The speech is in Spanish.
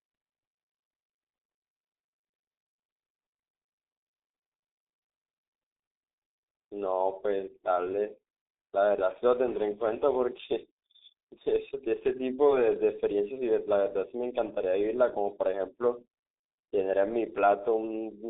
No, pues dale. La verdad sí lo tendré en cuenta porque ese, ese tipo de, de experiencias, sí, la verdad sí me encantaría vivirla, como por ejemplo. Tener en mi plato un-